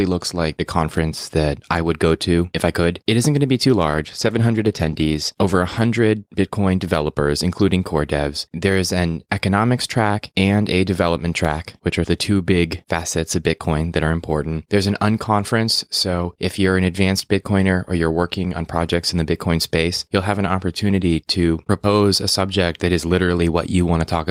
looks like the conference that I would go to if I could. It isn't going to be too large 700 attendees, over 100 Bitcoin developers, including core devs. There's an economics track and a development track, which are the two big facets of Bitcoin that are important. There's an unconference, so if you're an advanced Bitcoin Bitcoiner or you're working on projects in the Bitcoin space, you'll have an opportunity to propose a subject that is literally what you want to talk